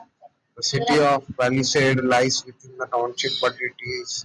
The city of Palisade lies within the township but is